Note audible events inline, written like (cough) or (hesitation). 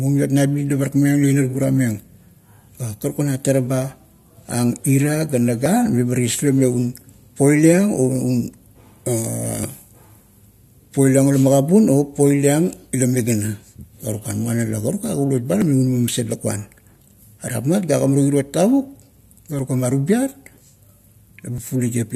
mumiot nabit la parakmeng la-inar gurameng. Ga karukan a tara ba ang ira, ga naga meba tieslong me un poi liang o (hesitation) poi liang ula magabun o, poi liang ila migana. Karukan, muana la karuk a kulot ba la u nama maset lakuan. Are rapmat ga agimarung iro tavuk, ga tugama tubiat, eba fulutieng